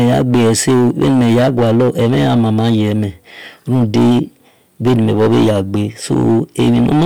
yeme enu gha gbe eseoo bhe m mhe ya gualor emhe an o mama yeme runde bhe ni bhe ya gbe ese emhi nor